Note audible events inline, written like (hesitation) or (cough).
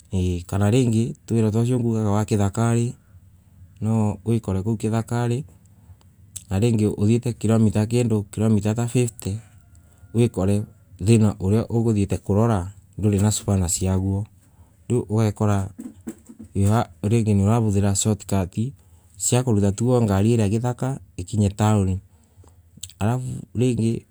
ii. Kama ringi wira taucio mbugaga wa (hesitation) kithakari no wikore kuu kithakari na ringi uthieta kilomita kindu ta fifty. wikore thina uria urathieta kurora nduri na spana cia guo. Riu ugekora ta ringi muravuthira short cut- i cia kuruta ngari iyo yume githaka ikinye tauni. Alafu ringi